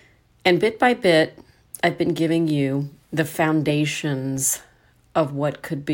And bit by bit, I've been giving you the foundations of what could